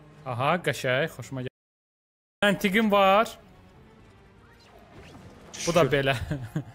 Aha, qəşəng, xoşuma Məntiqim var. Şükür. Bu da belə.